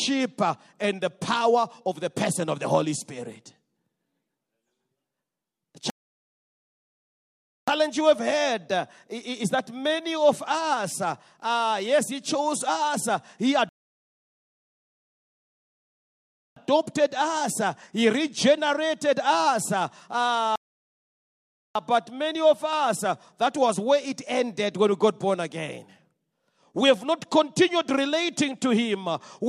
and the power of the person of the Holy Spirit challenge you have had is that many of us, uh, ah, yes, He chose us, uh, He adopted us, uh, He regenerated us, uh, ah, but many of us, uh, that was where it ended when we got born again. We have not continued relating to Him. We